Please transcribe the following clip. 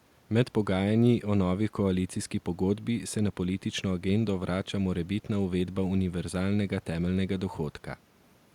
Med pogajanji o novi koalicijski pogodbi se na politično agendo vrača morebitna uvedba univerzalnega temeljnega dohodka.